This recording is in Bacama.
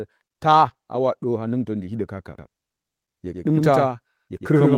taa, aa wa ɗər hanɨngtə ndi hidə kal kal, hye ɗɨm taa hye bɨr həmɨnpwa,